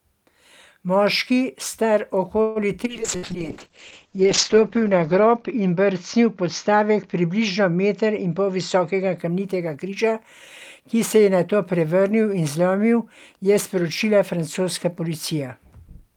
Moški, star okoli trideset let, je stopil na grob in brcnil podstavek približno meter in pol visokega kamnitega križa, ki se je nato prevrnil in zlomil, je sporočila francoska policija.